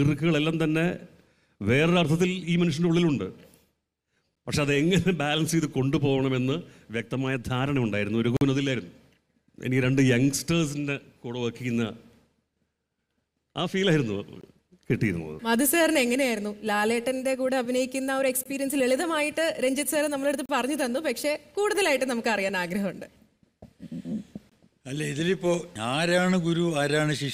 കിറുക്കുകളെല്ലാം തന്നെ വേറൊരർത്ഥത്തിൽ ഈ മനുഷ്യൻ്റെ ഉള്ളിലുണ്ട് പക്ഷെ അതെങ്ങനെ ബാലൻസ് ചെയ്ത് കൊണ്ടുപോകണമെന്ന് വ്യക്തമായ ധാരണ ഉണ്ടായിരുന്നു രഘുനതിലായിരുന്നു എനിക്ക് രണ്ട് യങ്സ്റ്റേഴ്സിൻ്റെ കൂടെ വർക്ക് ചെയ്യുന്ന ആ ഫീലായിരുന്നു കിട്ടിയിരുന്നത് മധു സാറിന് എങ്ങനെയായിരുന്നു ലാലേട്ടന്റെ കൂടെ അഭിനയിക്കുന്ന ഒരു എക്സ്പീരിയൻസ് ലളിതമായിട്ട് രഞ്ജിത്ത് സാർ അടുത്ത് പറഞ്ഞു തന്നു പക്ഷേ കൂടുതലായിട്ട് നമുക്ക് അറിയാൻ ആഗ്രഹമുണ്ട് അല്ല ഇതിലിപ്പോ ആരാണ് ഗുരു ആരാണ്